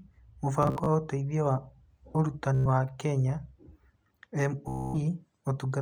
Mũbango wa Ũteithio wa Ũrutani wa Kenya (MoE)Ũtungata